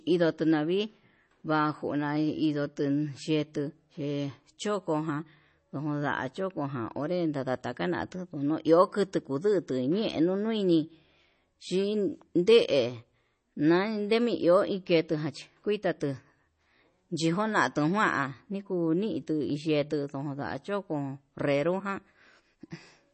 indoto navi'í vakunai indotu chetuu ye'e choko ján, ndoda chokoján onré ndaka natuu ono'í iho kutuu kundutu ñe'e ñonuini yinde, nai hi mi'ó kueta ján chi kutatu yejun ñatuu, nukuan nikuñituu ye'e tutu kuan yoko nreroján.